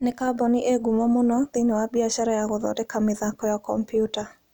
Nĩ kambuni ĩĩ ngumo mũno thĩinĩ wa biacara ya gũthondeka mĩthako ya kompiuta.